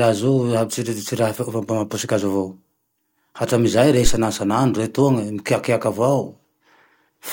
azo io mampitsiriry tsy hafa fa mampibodoky azo avao, hatramezay rehe isan'andro san'andro etoany mikiakiaky avao,